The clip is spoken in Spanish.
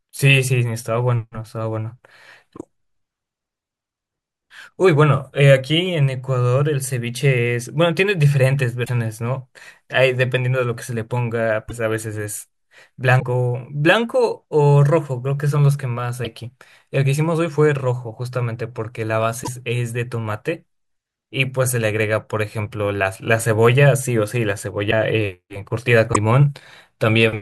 Sí, sí, sí, estaba bueno, estaba bueno. Uy, bueno, eh, aquí en Ecuador el ceviche es, bueno, tiene diferentes versiones, ¿no? Ahí, dependiendo de lo que se le ponga, pues a veces es blanco, blanco o rojo, creo que son los que más hay aquí. El que hicimos hoy fue rojo, justamente porque la base es, es de tomate. Y pues se le agrega, por ejemplo, la, la cebolla, sí o sí, la cebolla eh, curtida con limón. También